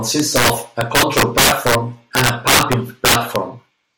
consists of a control platform and a pumping platform.